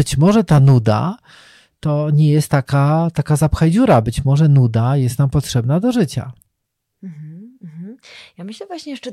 być może ta nuda to nie jest taka, taka dziura. Być może nuda jest nam potrzebna do życia. Mhm, mhm. Ja myślę właśnie jeszcze